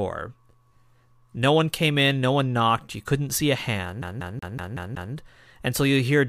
door. No one came in, no one knocked, you couldn't see a hand, and so you hear